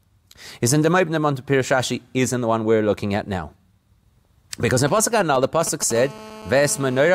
is in the Maibne Monte Pirashashi is in the one we're looking at now. Because in Pasuk Anal, the Pasuk said, Ves menorah